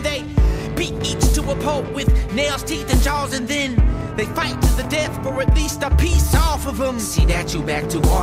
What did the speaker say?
they beat each to a pulp with nails, teeth, and jaws, and then they fight to the death for at least a piece off of them. See that you back to ours